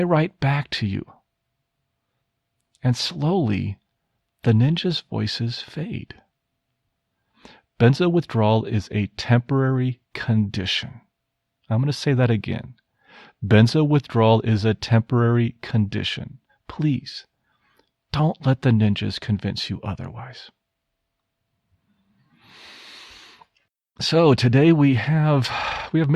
write back to you. And slowly, the ninjas' voices fade. Benzo withdrawal is a temporary condition. I'm going to say that again. Benzo withdrawal is a temporary condition. Please don't let the ninjas convince you otherwise. So today we have we have